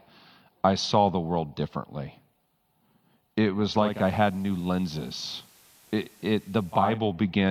I saw the world differently. It was like I had new lenses. It, it, the Bible began